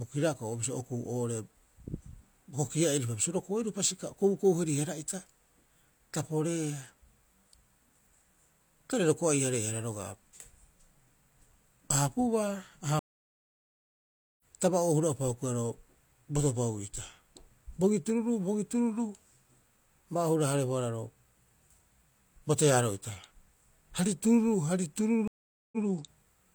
kirako'o oo'ore bo kokia'iripa bisio ro koeruu pasika koukou heri- hara'ita, ta poreea tare roko'ai- hareehara a hapubaa Ta oohura'upa hukuia ro botopaui ita, bogi tururu, bogi tururu, baoohura- haarebohara botearo ita, hari tururu, hari tururu.